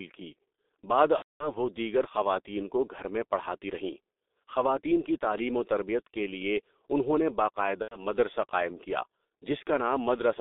کی۔ بعد وہ دیگر خواتین کو گھر میں پڑھاتی رہیں۔ خواتین کی تعلیم و تربیت کے لیے انہوں نے باقاعدہ مدرسہ قائم کیا جس کا نام مدرسۃُ